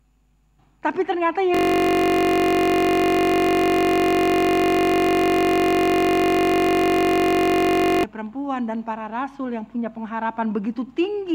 tapi ternyata Yesus perempuan dan para rasul yang punya pengharapan begitu tinggi